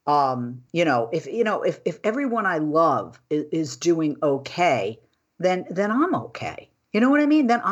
um, you know, if you know, if if everyone I love is, is doing okay, then then I'm okay. You know what I mean? Then